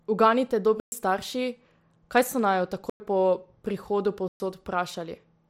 Uganite dobri starši, kaj so naju takoj po prihodu povsod vprašali?